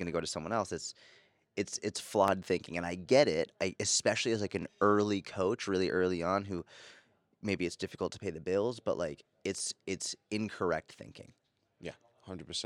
gonna go to someone else, it's it's it's flawed thinking, and I get it. I, especially as like an early coach, really early on, who maybe it's difficult to pay the bills, but like it's it's incorrect thinking. Yeah, hundred percent.